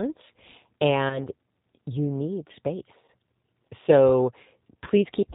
silence, and you need space. So please keep